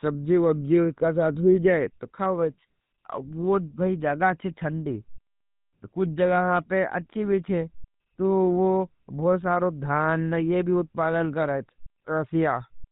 सबजी, बगजी। उसका साथ हुई जाये तो खावाज वोध भाई जगाचे चंडी कुछ जगाँ। हाँ पे अच्छी भी छे तो वो भोग सारो धान न ये भी उतपालल कराएँ तो